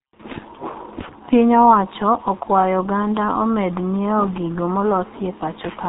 Piny owacho okwayo oganda omed nyieo gigo molosi e pacho